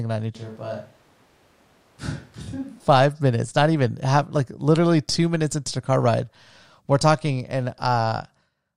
of that nature. But within five minutes, not even have like literally two minutes into the car ride, we're talking and uh,